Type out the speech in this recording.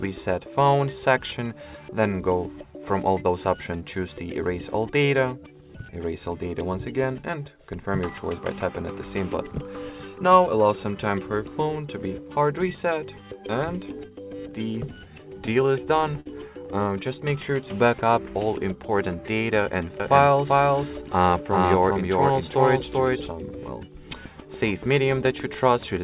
reset phone section, then go from all those options choose the erase all data, erase all data once again, and confirm your choice by tapping at the same button. Now allow some time for your phone to be hard reset, and the deal is done. Uh, just make sure to back up all important data and files uh, from your internal storage to some, well, safe medium that you trust, should